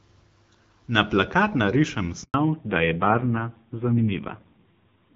Na plakat narišem snov, da je barvna, zanimiva.